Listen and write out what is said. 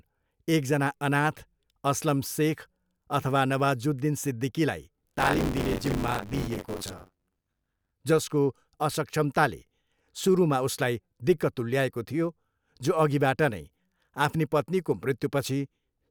एकजना अनाथ, अस्लम सेख अथवा नवाजुद्दिन सिद्दिकीलाई तालिम दिने जिम्मा दिइएको छ, जसको असक्षमताले सुरुमा उसलाई दिक्क तुल्याएको थियो जो अघिबाट नै आफ्नी पत्नीको मृत्युपछि